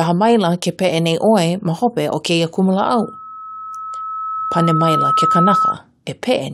aha maila ke peʻe nei ʻoe ma hope o kēia kumulāʻau?" pane maila ke kanaka e peʻe